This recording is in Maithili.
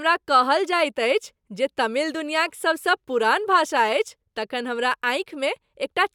हमरा कहल जाइत अछि जे तमिल दुनियाक सबसँ पुरान भाषा अछि तखन हमरा आँखिमे एकटा